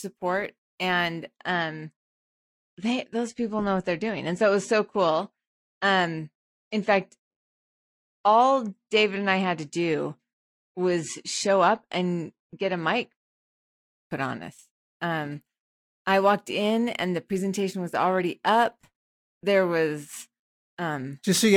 support, and um, they those people know what they're doing, and so it was so cool. Um, in fact, all David and I had to do was show up and get a mic put on us. Um, I walked in and the presentation was already up. There was um Just so you